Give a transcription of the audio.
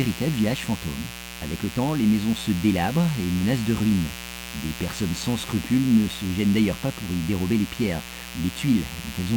véritable village fantôme. Avec le temps, les maisons se délabrent et menacent de ruine. Des personnes sans scrupules ne se gênent d'ailleurs pas pour y dérober les pierres ou les tuiles dont elles ont